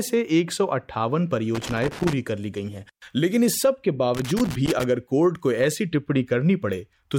से एक परियोजनाएं पूरी कर ली गई हैं लेकिन इस सब के बावजूद भी अगर कोर्ट को ऐसी टिप्पणी करनी पड़े तो